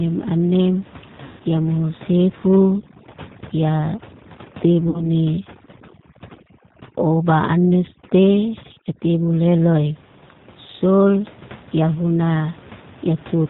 anem. Ya mhusifu. Ya tebu ne oba anniste, ya tebu leloy. Sul ya huna, ya tut